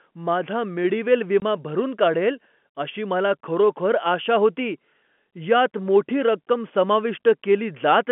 माझा मेडीवेल विमा भरून काढेल अशी मला खरोखर आशा होती. यात मोठी रक्कम समाविष्ट केली जात